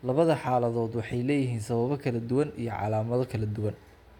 Labada xaaladood waxay leeyihiin sababo kala duwan iyo calaamado iyo calaamado kala duwan.